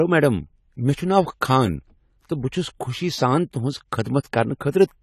madam, مےٚ چھ ناو خان تہٕ بہٕ چھس خوشی سان تہنز خدمت کرنہٕ خٲطرٕ